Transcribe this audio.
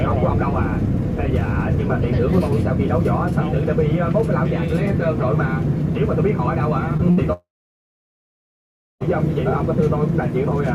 ông của ông đâu à mà tiền tử của tôi tại vì đấu võ sao tự tại bị à, bố cái lão già tôi lấy rồi mà nếu mà tôi biết họ ở đâu à thì tôi với ông chị ông có thư tôi cũng là chịu thôi à